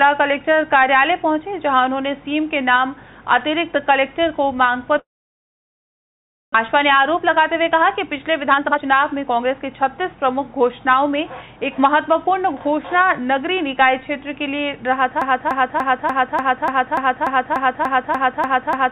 जिला कलेक्टर कार्यालय पहुंचे जहां उन्होंने सीम के नाम अतिरिक्त कलेक्टर को मांग पत्र भाजपा ने आरोप लगाते हुए कहा कि पिछले विधानसभा चुनाव में कांग्रेस के 36 प्रमुख घोषणाओं में एक महत्वपूर्ण घोषणा नगरी निकाय क्षेत्र के लिए रहा था